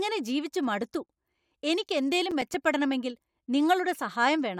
ഇങ്ങനെ ജീവിച്ചു മടുത്തു! എനിക്ക് എന്തേലും മെച്ചപ്പെടണമെങ്കിൽ നിങ്ങളുടെ സഹായം വേണം!